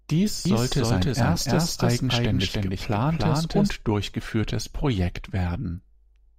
Dies sollte sein erstes eigenständig geplantes und durchgeführtes Projekt werden.